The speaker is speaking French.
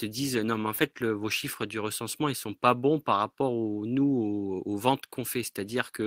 disent non, mais en fait le- vos chiffres du recensement ils sont pas bons par rapport au, nous aux, aux ventes qu'on fait. C'est-à-dire que